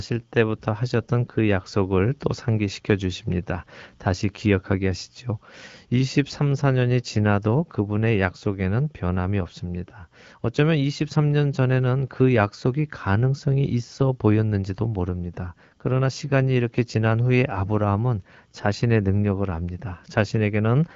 때부터 하셨던 그 약속을 또 상기시켜 주십니다. 다시 기억하게 하시죠. 23, 4년이 지나도 그분의 약속에는 변함이 없습니다. 어쩌면 23년 전에는 그 약속이 가능성이 있어 보였는지도 모릅니다. 그러나 시간이 이렇게 지난 후에 아브라함은 자신의 능력을 압니다. 자신에게는